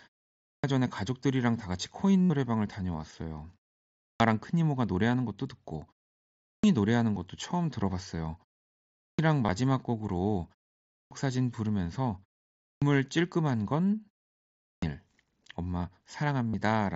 얼마 전에 가족들이랑 다 같이 코인 노래방을 다녀왔어요. 엄마랑 큰이모가 노래하는 것도 듣고 형이 노래하는 것도 처음 들어봤어요. 형이랑 마지막 곡으로 가족 사진 부르면서 눈물 찔끔한 건 비밀. 엄마 사랑합니다라고